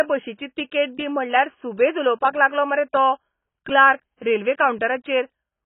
बशीची ticket दी म्हटल्यार सुबेज उलोवपाक लागलो मरे तो क्लार्क रेल्वे कावंटाराचेर.